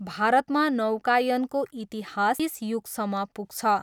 भारतमा नौकायनको इतिहास ब्रिटिस युगसम्म पुग्छ।